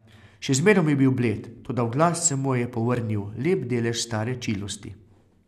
Še zmerom je bil bled, toda v glas se mu je povrnil lep delež stare čilosti.